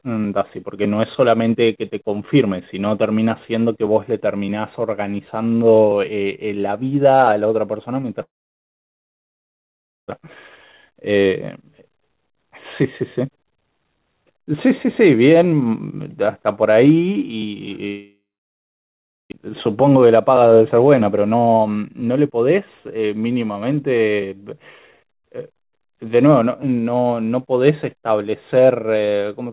agenda así, porque no es solamente que te confirme, sino termina siendo que vos le terminás organizando eh, eh, la vida a la otra persona mientras Eh, Sí, sí, sí. Sí, sí, sí, bien, hasta por ahí y, supongo que la paga debe ser buena, pero no, no le podés eh, mínimamente, eh, de nuevo, no, no, no podés establecer, eh, ¿cómo